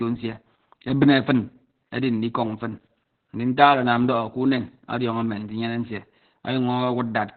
nsie ebine fin edi ndikon fin ndin ntak oro anam ndoho k'unen odiono mme ndinyene nsie onyun goud that